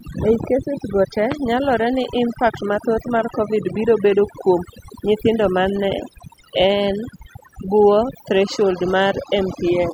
Ei cases go te, nyalore ni impact mathoth mar COVID biro bedo kuom nyithindo mane en bwoo threshold mar MPL.